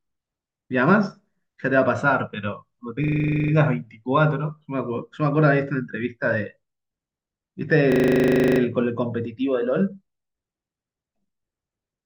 Y además, ya te va a pasar, pero cuando tengas 24, yo me acuerdo, yo me acuerdo de esta entrevista de, ¿viste el, con el competitivo de LOL?